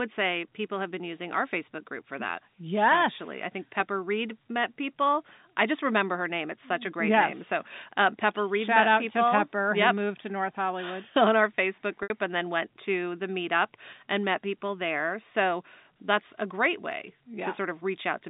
would say people have been using our Facebook group for that. Yes. Actually, I think Pepper Reed met people. I just remember her name. It's such a great yes. name. So uh, Pepper Reed Shout out people. to Pepper yep. moved to North Hollywood. on our Facebook group and then went to the meetup and met people there. So that's a great way yeah. to sort of reach out to